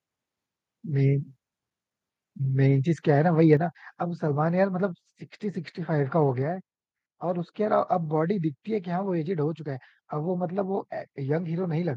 main main चीज क्या है ना वही है ना अब सलमान यार मतलब सिक्सटी सिक्सटी फाइव का हो गया है और उसके अलावा अब बॉडी दिखती है कि हाँ वो एजेड हो चुका है अब वो मतलब वो यंग हीरो नहीं